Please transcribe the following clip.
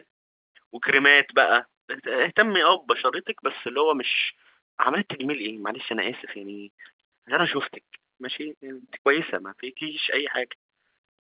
وكريمات بقى اهتمي اه ببشرتك بس اللي هو مش عملت تجميل ايه معلش انا اسف يعني انا شفتك ماشي يعني انت كويسه ما فيكيش اي حاجه